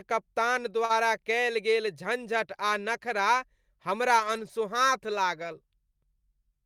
कप्तान द्वारा कएल गेल झंझट आ नखरा हमरा अनसोहाँत लागल।